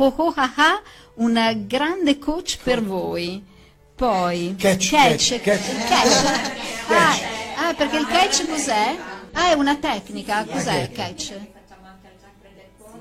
ho ho ha ha, una grande coach Co per voi, poi catch, catch, catch, catch. catch. Ah, ah, perché il catch cos'è? Ah, è una tecnica, cos'è il catch?